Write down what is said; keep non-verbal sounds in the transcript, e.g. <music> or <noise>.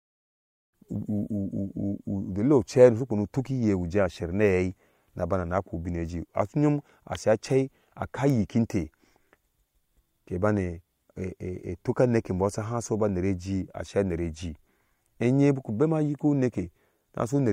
<hesitation> dille ochei hano sa sokwena tuke te aje ser ba hei na bana phuubin ejii uyum asa a chei aak yikinte ke bane <hesitation> tuka a nekebɔɔ aha sobo a nere ejii asa anere jii enye buw bema yikihu uneke nasu unere